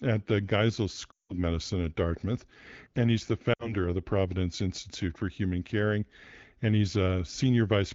at the Geisel School Medicine at Dartmouth, and he's the founder of the Providence Institute for Human Caring, and he's a senior vice